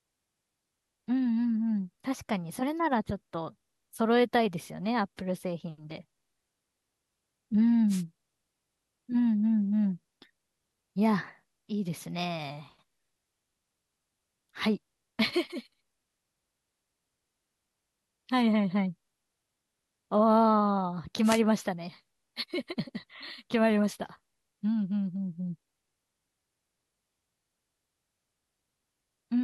うん、うん、うん。確かに、それならちょっと揃えたいですよね、Apple 製品で。うん。うんうんうん。いや、いいですね。はい。はいはいはい。おー、決まりましたね。決まりました。うんうんうんうん。